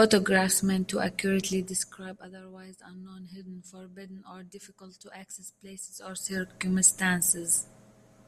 Photographs meant to accurately describe otherwise unknown, hidden, forbidden, or difficult-to-access places or circumstances.